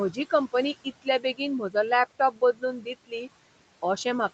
म्हजी कंपनी इतले बेगीन म्हजो लॅपटॉप बदलून दितली अशें म्हाका